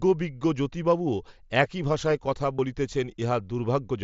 প্রাজ্ঞবিজ্ঞ জ্যোতিবাবুও একই ভাষায় কথা বলিতেছেন ইহা দুর্ভাগ্যজনক